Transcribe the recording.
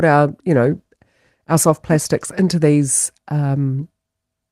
our, you know, our soft plastics into these um,